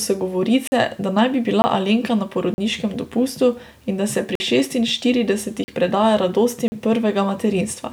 se govorice, da naj bi bila Alenka na porodniškem dopustu in da se pri šestinštiridesetih predaja radostim prvega materinstva.